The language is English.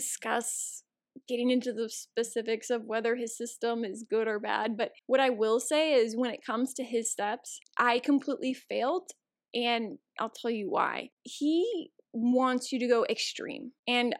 discuss getting into the specifics of whether his system is good or bad, but what I will say is when it comes to his steps, I completely failed, and I'll tell you why. He wants you to go extreme, and